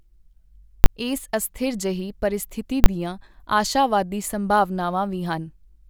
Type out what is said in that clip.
ਏਸ ਅਸਥਿਰ ਜਿਹੀ ਪਰਿਸਥਿਤੀ ਦੀਆਂ ਆਸ਼ਾਵਾਦੀ ਸੰਭਾਵਨਾਵਾਂ ਵੀ ਹਨ.